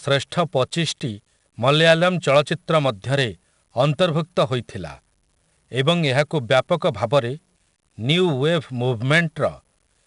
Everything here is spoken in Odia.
ଶ୍ରେଷ୍ଠ ପଚିଶଟି ମଲୟାଲମ୍ ଚଳଚ୍ଚିତ୍ର ମଧ୍ୟରେ ଅନ୍ତର୍ଭୁକ୍ତ ହୋଇଥିଲା ଏବଂ ଏହାକୁ ବ୍ୟାପକ ଭାବରେ ନିୟୁ ୱେଭ୍ ମୁଭମେଣ୍ଟର